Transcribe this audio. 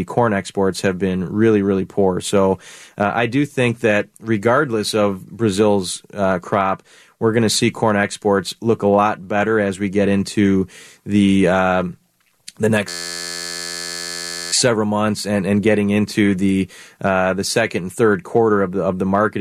corn exports have been really, really poor. So uh, I do think that regardless of Brazil's uh, crop, we're going to see corn exports look a lot better as we get into the. Um, the next several months and, and getting into the uh, the second and third quarter of the of the marketing